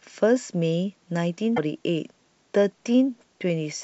First May nineteen forty eight thirteen twenty